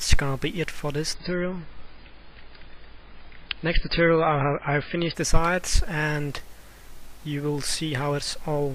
gonna be it for this tutorial next tutorial i have, i have finished the sides and you will see how it's all